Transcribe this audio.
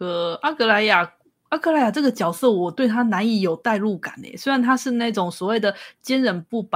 个，阿格莱亚，阿格莱亚这个角色，我对她难以有代入感诶。虽然她是那种所谓的坚韧不拔，